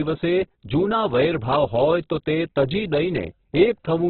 દિવસે જૂના વૈરભાવ હોય, તો તે તજી દઈને, એક થવું